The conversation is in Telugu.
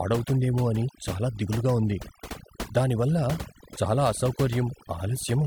పాడవుతుందేమో అని చాలా దిగులుగా ఉంది, దానివల్ల చాలా అసౌకర్యం, ఆలస్యం